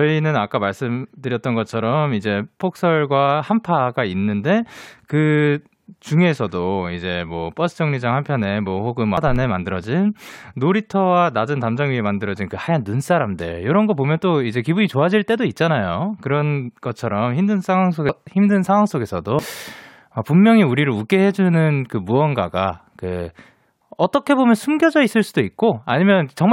저희는 아까 말씀드렸던 것처럼 이제 폭설과 한파가 있는데 그 중에서도 이제 뭐 버스 정류장 한편에 뭐 혹은 뭐 만들어진 놀이터와 낮은 담장 위에 만들어진 그 하얀 눈사람들 이런 거 보면 또 이제 기분이 좋아질 때도 있잖아요. 그런 것처럼 힘든 상황 속에서 힘든 상황 속에서도 아, 분명히 우리를 웃게 해주는 그 무언가가 그 어떻게 보면 숨겨져 있을 수도 있고 아니면 정말